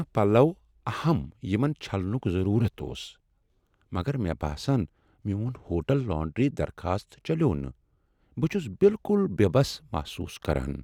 پلو اہم یمن چھلنُك ضروُرت اوس ، مگر مے٘ باسان میون ہوٹل لانڈری درخاست چلیوو نہٕ ، بہٕ چھُس بِلكُل بے٘ بس محسوس كران ۔